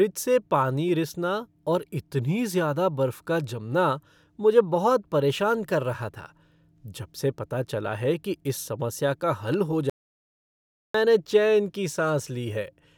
Fridge से पानी रिसना और इतनी ज़्यादा बर्फ़ का जमना मुझे बहुत परेशान कर रहा था। जब से पता चला है कि इस समस्या का हल हो मैंने चैन की साँस ली है